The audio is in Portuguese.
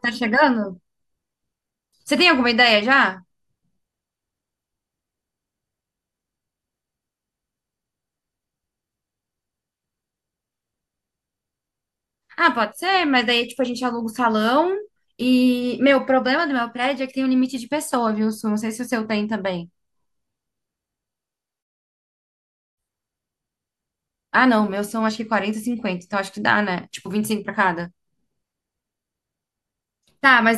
tá chegando? Você tem alguma ideia já? Ah, pode ser, mas daí, tipo, a gente aluga o salão e... Meu, o problema do meu prédio é que tem um limite de pessoa, viu, Su? Não sei se o seu tem também. Ah, não, o meu são acho que 40, 50. então acho que dá, né? Tipo, vinte e cinco pra cada. Tá, mas